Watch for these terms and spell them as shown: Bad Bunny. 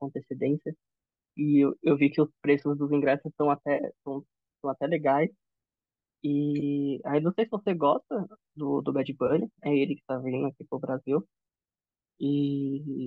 com antecedência. E eu, eu vi que os preços dos ingressos estão até, estão até legais. E aí não sei se você gosta do, do Bad Bunny, é ele que tá vindo aqui pro Brasil. E